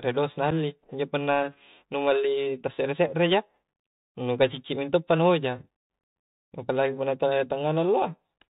dos na halli, injo punna nu malli ta sekre-sekre ja, nu kaci'ci mento pa na hoja, apalagi punna tangga-tanggana alloa